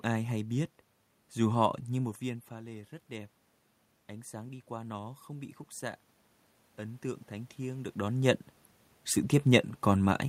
ai hay biết, dù họ như một viên pha lê rất đẹp, ánh sáng đi qua nó không bị khúc xạ, ấn tượng thánh thiêng được đón nhận, sự tiếp nhận còn mãi.